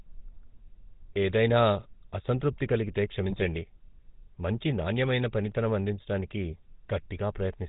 ఏదైనా అసంతృప్తి కలిగితే క్షమించండి, మంచి నాణ్యమైన పనితనం అందించటానికి గట్టిగా ప్రయత్నిస్తాను.